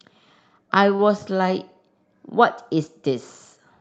I was like what is this